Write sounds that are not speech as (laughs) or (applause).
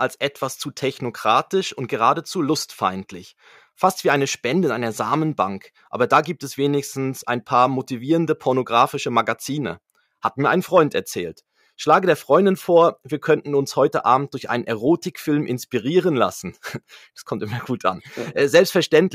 als etwas zu technokratisch und geradezu lustfeindlich. Fast wie eine Spende in einer Samenbank, aber da gibt es wenigstens ein paar motivierende pornografische Magazine. Hat mir ein Freund erzählt. Schlage der Freundin vor, wir könnten uns heute Abend durch einen Erotikfilm inspirieren lassen. (laughs) Das kommt immer gut an. Ja. Äh, selbstverständlich